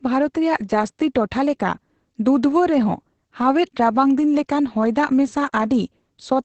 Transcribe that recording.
ᱵᱷᱟᱨᱚᱛ ᱨᱮᱭᱟᱜ ᱡᱟᱹᱥᱛᱤ ᱴᱚᱴᱷᱟ ᱞᱮᱠᱟ, ᱫᱩᱫᱷᱣᱟ ᱨᱮᱦᱚᱸ ᱦᱟᱣᱮᱫ ᱨᱟᱵᱟᱝᱫᱤᱱ ᱞᱮᱠᱟᱱ ᱦᱚᱭᱫᱟᱜ ᱢᱮᱥᱟ ᱟᱹᱰᱤ